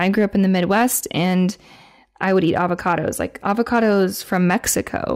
I grew up in the Midwest and I would eat avocados, like avocados from Mexico,